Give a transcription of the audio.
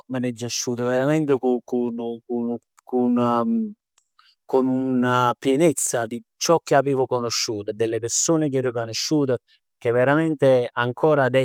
aggio asciuto verament cu cu nu cu nu nà con una pienezza di ciò che avevo conosciuto e delle persone che avev conosciuto che veramente ancora